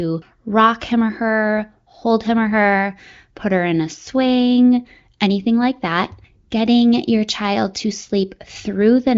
rock him or her, hold him or her, put her in a swing, anything like that. Getting your child to sleep through the